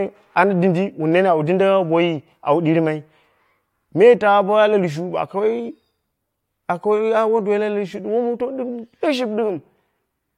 ana dindi awu jindai boiyi awu ɗirɨmai me taa bo are lushu aka wai wonduwoi la lushu wu motowu dɨm kɨship ɗɨgɨm